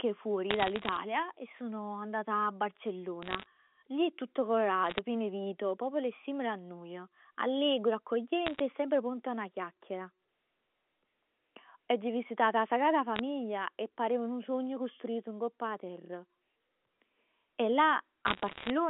fuori dall'Italia e sono andata a Barcellona. Lì è tutto colorato pieno 'e vita, come a nuje. Allegro, accogliente e sempre pronto 'a 'na chiacchiera. Aggio visitat 'a Sagrada Familia e parev nu sogn costruit ngopp 'a terr. E là a Barcellona